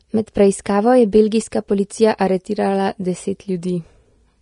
Med preiskavo je belgijska policija aretirala deset ljudi.